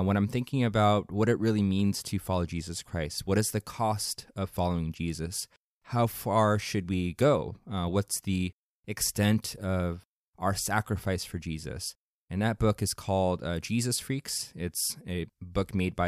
when I'm thinking about what it really means to follow Jesus Christ. What is the cost of following Jesus? How far should we go? Uh, what's the extent of our sacrifice for Jesus? And that book is called uh, Jesus Freaks. It's a book made by